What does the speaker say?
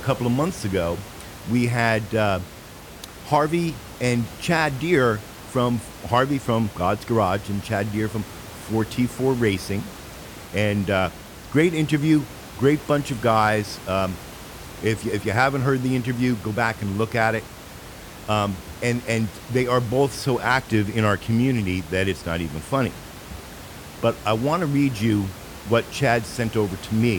couple of months ago, we had uh, Harvey and Chad Deer from Harvey from God's Garage and Chad Deer from 4T4 Racing. And uh, great interview, great bunch of guys. Um, if, you, if you haven't heard the interview, go back and look at it. Um, and, and they are both so active in our community that it's not even funny. But I want to read you what Chad sent over to me